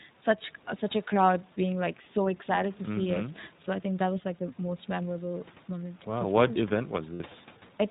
such such a crowd being like so excited to see mm-hmm. us so i think that was like the most memorable moment wow so what event was this it